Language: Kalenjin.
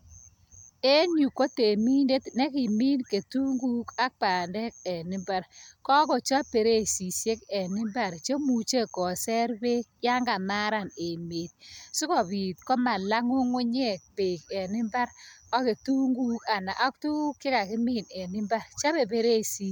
Enuu ko temindet nee kimin kitunguik ak bandek eng imbar kakochap peresisiek eng imbar chee imuchii koser bek yangamaran emet soo kopit komala ngungunyek bek eng imbar ak kitunguik ak tuguk chekakimin eng impar chape pererisen